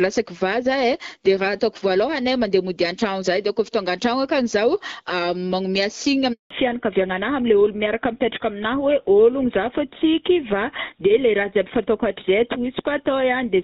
lasa kivà za ai, de rah atôko voalôhagny ai de mandeha mody antragno za ai de kô fa tônga antragno onkany zao de magnome signe fianakaviagnanà amle ôlo miaraka mipetraka aminà oe ôlogno zà fa tsy kivà de le raha jiaby fatôko hatrizay tohiziko atô iany de